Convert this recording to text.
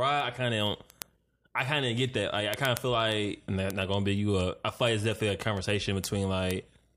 Dry, I kind of don't. I kind of get that. Like, I kind of feel like, not gonna be you up. I feel like it's definitely a conversation between like